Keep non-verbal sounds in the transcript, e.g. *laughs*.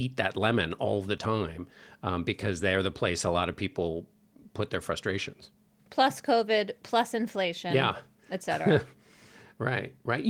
eat that lemon all the time um, because they are the place a lot of people put their frustrations. Plus COVID, plus inflation. Yeah. cetera. *laughs* Right, right. You